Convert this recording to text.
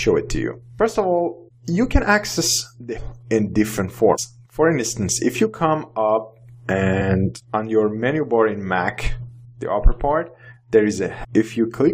show it to you. First of all, you can access the in different forms. For instance, if you come up and on your menu bar in Mac, the upper part, there is a help. If you click